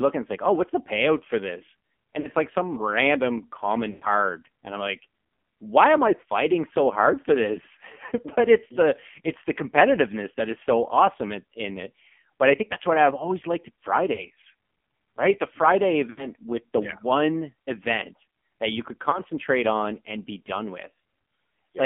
look and it's like, oh, what's the payout for this? And it's like some random common card, and I'm like, why am I fighting so hard for this? but it's the it's the competitiveness that is so awesome in, in it. But I think that's what I've always liked Fridays, right? The Friday event with the yeah. one event that you could concentrate on and be done with. Yeah.